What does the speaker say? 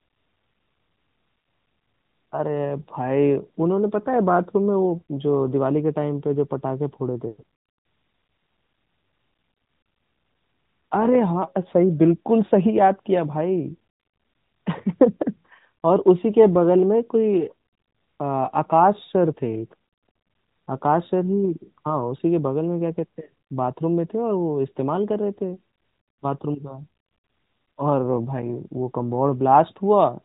अरे भाई उन्होंने पता है बाथरूम में वो जो दिवाली के टाइम पे जो पटाखे फोड़े थे अरे हाँ सही बिल्कुल सही याद किया भाई और उसी के बगल में कोई अ, आकाश सर थे एक। आकाश सर ही हाँ उसी के बगल में क्या कहते हैं बाथरूम में थे और वो इस्तेमाल कर रहे थे बाथरूम का और भाई वो कम्बोर्ड ब्लास्ट हुआ